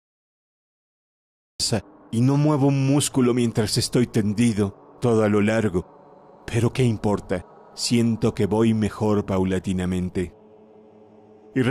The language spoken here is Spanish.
fuerza y no muevo un músculo mientras estoy tendido, todo a lo largo. Pero qué importa, siento que voy mejor paulatinamente y